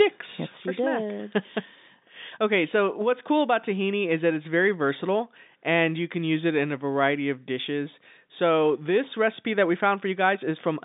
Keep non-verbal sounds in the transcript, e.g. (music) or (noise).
sticks. Yes, you snack. did. (laughs) Okay, so what's cool about tahini is that it's very versatile and you can use it in a variety of dishes. So, this recipe that we found for you guys is from